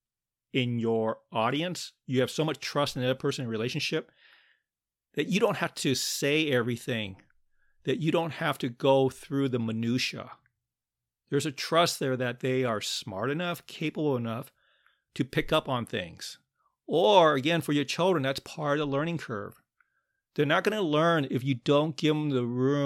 in your audience, you have so much trust in the other person in relationship that you don't have to say everything, that you don't have to go through the minutia. There's a trust there that they are smart enough, capable enough to pick up on things. Or again, for your children, that's part of the learning curve. They're not going to learn if you don't give them the room